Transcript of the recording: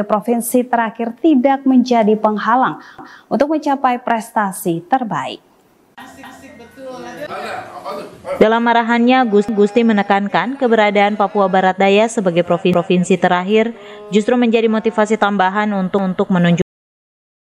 provinsi terakhir tidak menjadi penghalang untuk mencapai prestasi terbaik. Dalam arahannya, Gusti menekankan keberadaan Papua Barat Daya sebagai provinsi terakhir justru menjadi motivasi tambahan untuk menunjukkan